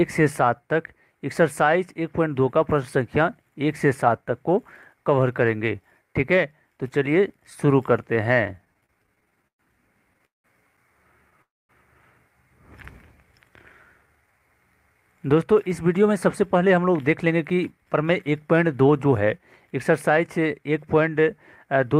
से सात तक एक्सरसाइज एक पॉइंट दो का प्रश्न संख्या एक से सात तक को कवर करेंगे ठीक है तो चलिए शुरू करते हैं दोस्तों इस वीडियो में सबसे पहले हम लोग देख लेंगे कि प्रमेय एक पॉइंट दो जो है एक्सरसाइज एक पॉइंट दो